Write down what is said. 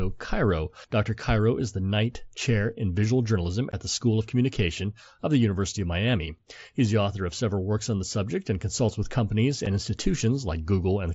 Cairo. Dr. Cairo is the Knight Chair in Visual Journalism at the School of Communication of the University of Miami. He's the author of several works on the subject and consults with companies and institutions like Google and the